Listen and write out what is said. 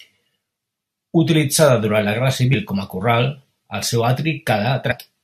Utilitzada durant la guerra civil com a corral, el seu atri quedà trencat.